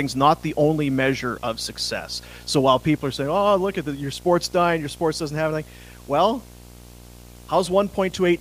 not the only measure of success. So while people are saying, "Oh, look at the, your sports dying, your sports doesn't have anything," well, how's 1.28